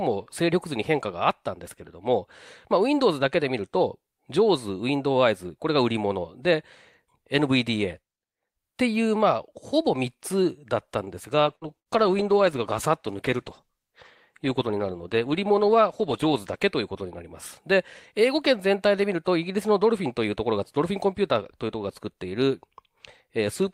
も勢力図に変化があったんですけれども、まあ、Windows だけで見ると、JAWS、Windows Eyes、これが売り物で、NVDA っていう、まあ、ほぼ3つだったんですが、このから Windows がガサッと抜けるということになるので、売り物はほぼ上手だけということになります。で、英語圏全体で見ると、イギリスのドルフィンというところが、ドルフィンコンピューターというところが作っている、えー、スー